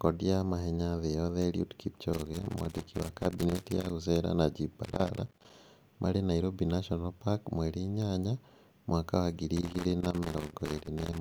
rekondi ya mahenya thĩ yoothe Eliud Kipchoge. Mwandiki wa Kabinete ya gũceera Najib Balala. Marĩ Nairobi National Park mweri 8, 2021.